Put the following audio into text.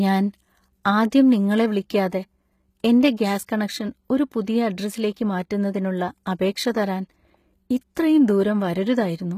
ഞാൻ ആദ്യം നിങ്ങളെ വിളിക്കാതെ എന്‍റെ ഗ്യാസ് കണക്ഷൻ ഒരു പുതിയ അഡ്രസിലേക്ക് മാറ്റുന്നതിനുള്ള അപേക്ഷ തരാൻ ഇത്രയും ദൂരം വരരുതായിരുന്നു.